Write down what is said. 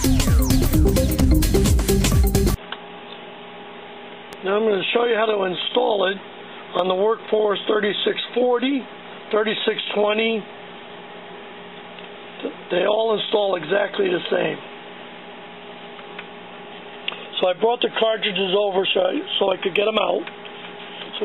Now I'm going to show you how to install it on the Workforce 3640, 3620. They all install exactly the same. So I brought the cartridges over so I, so I could get them out. So